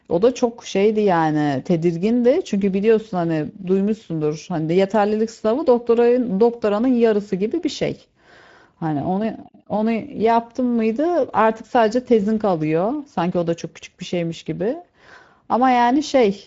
O da çok şeydi yani tedirgindi. Çünkü biliyorsun hani duymuşsundur. Hani de yeterlilik sınavı doktorayın doktoranın yarısı gibi bir şey. Hani onu onu yaptın mıydı artık sadece tezin kalıyor. Sanki o da çok küçük bir şeymiş gibi. Ama yani şey